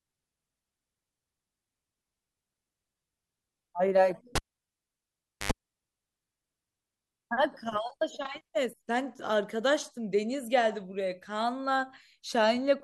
Hayır hayır. Ha, Kaan'la Şahin'le sen arkadaştın. Deniz geldi buraya. Kaan'la Şahin'le